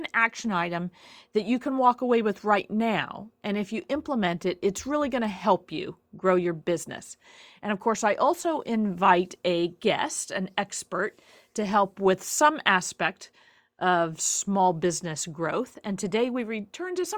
an action item that you can walk away with right now. And if you implement it, it's really going to help you grow your business. And of course, I also invite a guest, an expert, to help with some aspect of small business growth. And today we return to some